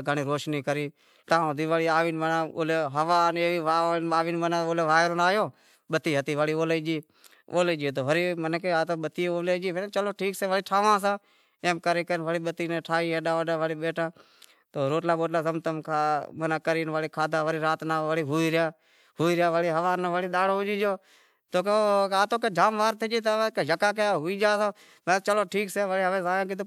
گھنڑی روشنی کری تاں ہوا، آوے ناں وانئرو کو آیو تو بتی ہتی اولہے گئی، چلو ٹھیک سے وڑے ٹھاواں ساں ایم کرے کرے وڑے بتی ناں ٹھائی ہیڈاں ہوڈاںبیٹھا تو روٹلا باٹلا زم تم کری وڑے کھادہا آن رانت ناں وڑے ہوئے رہیا وڑے تارو اوگے گیو تو کہے جام رات تھے گئی تماں تاں یکا ہوئے گیاساں، مہں کہیو چلو ٹھیک سے وڑے